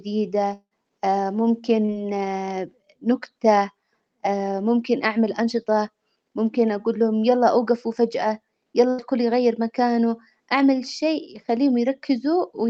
جديدة ممكن نكتة، ممكن أعمل أنشطة، ممكن أجول لهم يلا أوجفوا فجأة، يلا الكل يغير مكانه، أعمل شيء يخليهم يركزوا،